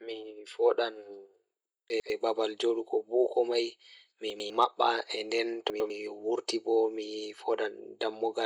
Mi foɗan e babal joɗugo mi waɗataa waawi hokkude ngel njibinde njillaare e nder tan e hoore ngal. So tawii sink ngal njiddaade njibinde o waawataa waɗi ngam ɗaɓɓude ndiyam o njiddaade. Miɗo waawataa kañum ndiyam, ko fayde njiddaade fiyaangu e hoore